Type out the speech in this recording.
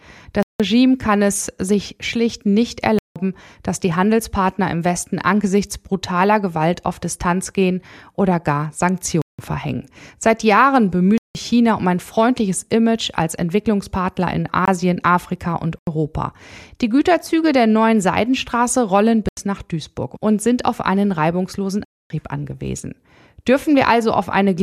Das Regime kann es sich schlicht nicht erlauben, dass die Handelspartner im Westen angesichts brutaler Gewalt auf Distanz gehen oder gar sogar Sanktionen verhängen. Seit Jahren bemüht sich China um ein freundliches Image als Entwicklungspartner in Asien, Afrika und Europa. Die Güterzüge der neuen Seidenstraße rollen bis nach Duisburg und sind auf einen reibungslosen Antrieb angewiesen. Dürfen wir also auf eine